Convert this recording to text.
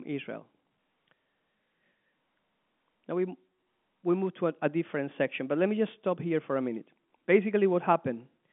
Israel. Now we, we move to a, a different section, but let me just stop here for a minute. Basically, what happened?